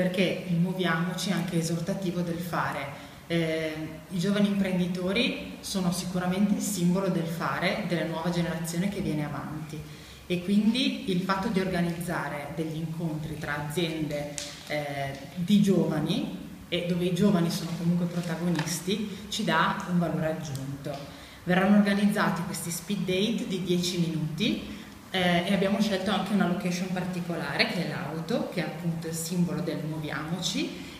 perché il muoviamoci è anche esortativo del fare. Eh, I giovani imprenditori sono sicuramente il simbolo del fare della nuova generazione che viene avanti e quindi il fatto di organizzare degli incontri tra aziende eh, di giovani e dove i giovani sono comunque protagonisti, ci dà un valore aggiunto. Verranno organizzati questi speed date di 10 minuti eh, e abbiamo scelto anche una location particolare che è l'auto, che è appunto il simbolo del muoviamoci